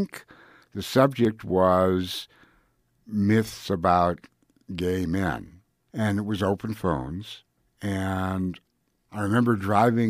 the subject was myths about gay men. And it was open phones, and I remember driving